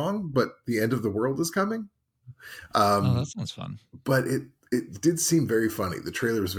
wrong, but the end of the world is coming. Oh, um, oh, that sounds fun. But it it did seem very funny. The trailer was